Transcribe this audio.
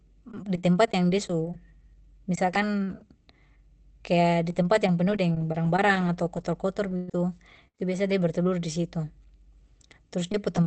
di tempat yang de su, misalkan kaya di tempat yang penuh deng barang-barang atau kotor-kotor begitu itu biasa da bertelur di situ. Trus da pu